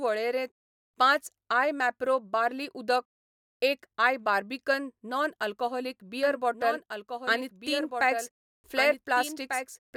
वळेरेंत पांच आय मॅप्रो बार्ली उदक, एक आय Barbican non alcoholic beer bottle आनी तीन पॅक्स फ्लॅर प्लास्टिक्स